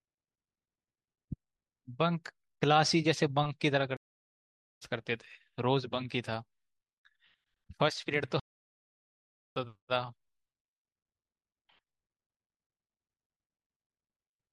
bunk class ही जैसे bunk की तरह करते करते थे रोज बंक ही था फर्स्ट पीरियड तो होता था